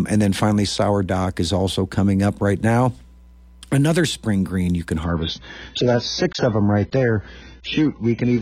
and then finally, Sour Dock is also coming up right now. Another spring green you can harvest. So that's six of them right there. Shoot, we can even